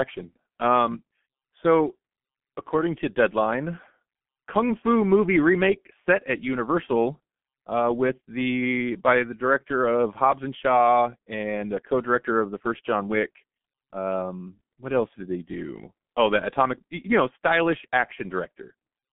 direction. Um, so according to Deadline, Kung Fu movie remake set at Universal uh, with the by the director of Hobbs and Shaw and a co-director of the first John Wick. Um, what else did he do? Oh, the Atomic, you know, stylish action director